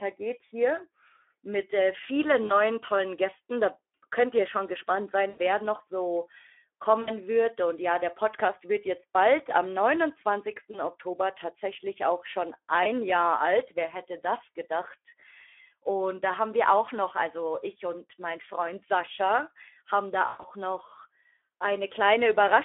geht hier mit äh, vielen neuen tollen Gästen. Da könnt ihr schon gespannt sein, wer noch so kommen wird. Und ja, der Podcast wird jetzt bald am 29. Oktober tatsächlich auch schon ein Jahr alt. Wer hätte das gedacht? Und da haben wir auch noch, also ich und mein Freund Sascha haben da auch noch eine kleine Überraschung